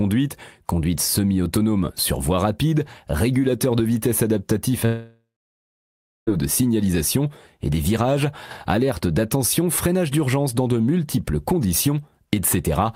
conduite, conduite semi-autonome sur voie rapide, régulateur de vitesse adaptatif de signalisation et des virages, alerte d'attention, freinage d'urgence dans de multiples conditions, etc.,